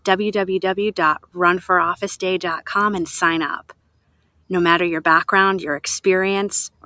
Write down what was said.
www.runforofficeday.com and sign up. No matter your background, your experience,